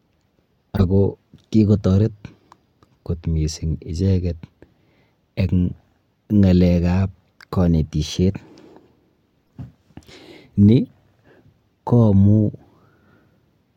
ako kikotoret kot missing icheket eng ng'alek ap kanetishet ni ko amu